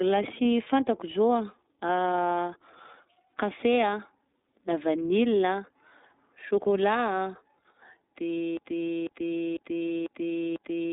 glace fantako zô a: kafe a, la vanille a, chocolat a, de